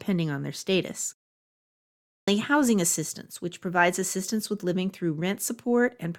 depending on their status. housing assistance, which provides assistance with living through rent support and